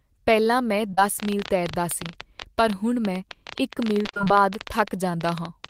ਪਹਿਲਾਂ ਮੈਂ ਦਸ ਮੀਲ ਤੈਰਦਾ ਸੀ ਪਰ ਹੁਣ ਮੈਂ ਇੱਕ ਮੀਲ ਤੋਂ ਬਾਅਦ ਥੱਕ ਜਾਂਦਾ ਹਾਂ